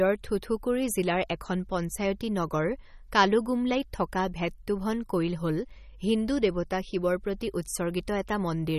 থুথুকুড়ি জিলাৰ এখন পঞ্চায়তী নগৰ কালুগুমলাইত থকা ভেট্টুভন কোইল হ'ল হিন্দু দেৱতা শিৱৰ প্ৰতি উৎসৰ্গিত এটা মন্দিৰ।